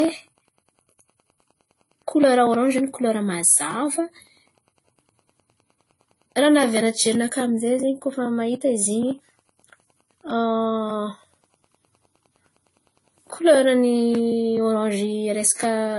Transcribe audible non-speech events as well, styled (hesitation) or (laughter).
kolera ôranzy zen̈y kolera mazava. Raha navy an̈aty jerinakà amy zay zen̈y koa fa mahita izy in̈y (hesitation) kolerany ôranzy resaka